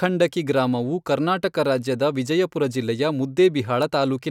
ಗೊಟಖಂಡಕಿ ಗ್ರಾಮವು ಕರ್ನಾಟಕ ರಾಜ್ಯದ ವಿಜಯಪುರ ಜಿಲ್ಲೆಯ ಮುದ್ದೇಬಿಹಾಳ